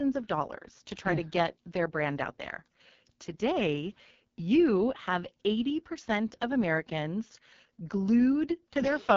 of dollars to try yeah. to get their brand out there. Today, you have 80% of Americans glued to their